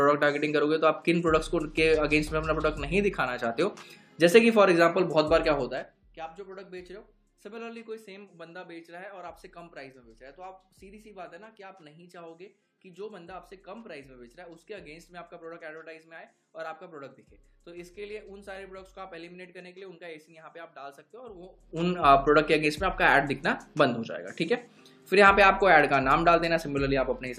product targeting करोगे तो आप किन प्रोडक्ट्स को के अगेंस्ट में अपना प्रोडक्ट नहीं दिखाना चाहते हो जैसे कि फॉर एग्जाम्पल बहुत बार क्या होता है कि आप जो प्रोडक्ट बेच रहे हो सिमिलरली कोई सेम बंदा बेच रहा है और आपसे कम प्राइस में बेच रहा है तो आप सीधी सी बात है ना कि आप नहीं चाहोगे कि जो बंदा आपसे कम प्राइस में बेच रहा है उसके अगेंस्ट में आपका प्रोडक्ट एडवर्टाइज में आए और आपका प्रोडक्ट दिखे तो इसके लिए उन सारे प्रोडक्ट्स को आप एलिमिनेट करने के लिए उनका एसिन यहाँ पे आप डाल सकते हो और वो उन प्रोडक्ट के अगेंस्ट में आपका ऐड दिखना बंद हो जाएगा ठीक है फिर यहाँ पे आपको ऐड का नाम डाल देना सिमिलरली आप अपने हिसाब